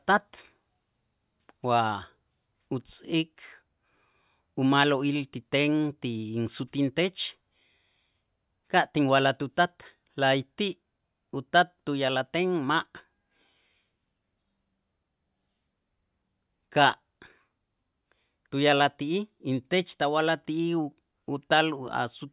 tat wa utz'ik uma'lo'il ti ten ti insutintech ka' tinwa'laj tutat la'ayti' utat tuya'lajten ma' ka' tuya'laj ti'ij intech tawa'laj ti'ij u- utal